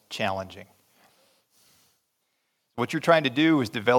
challenging. What you're trying to do is develop